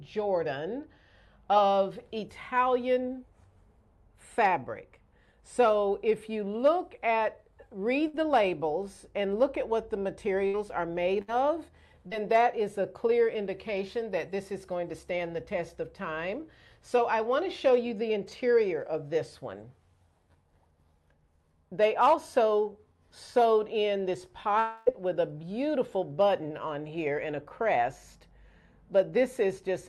Jordan of Italian fabric. So if you look at, read the labels and look at what the materials are made of, then that is a clear indication that this is going to stand the test of time. So I want to show you the interior of this one. They also sewed in this pocket with a beautiful button on here and a crest. But this is just